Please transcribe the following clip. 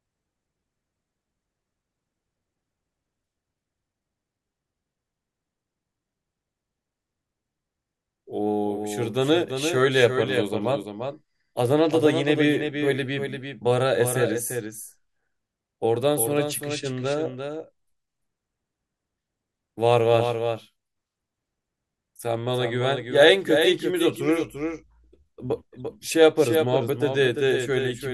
O şırdanı şöyle yaparız o zaman Adana'da da yine bir böyle bir bara eseriz oradan sonra çıkışında var var. Sen bana güven. Ya en kötü ikimiz oturur ba- şey yaparız muhabbet ede ede şöyle